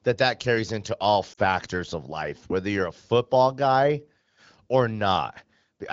that that carries into all factors of life, whether you're a football guy or not.